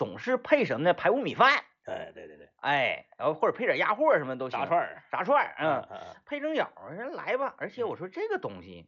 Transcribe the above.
总是配什么呢？排骨米饭。哎，对对对，哎，然后或者配点鸭货什么都行。炸串儿，炸串儿，嗯，配蒸饺，人来吧。而且我说这个东西。